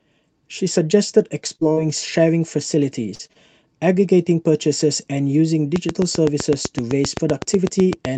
she suggested exploring sharing facilities aggregating purchases and using digital services to raise productivity and